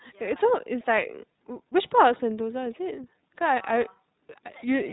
wait so it's like which part of Sentosa is it cause I I U